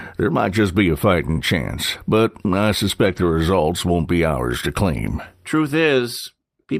there might just be a fighting chance, but I suspect the results won't be ours to claim. Truth is,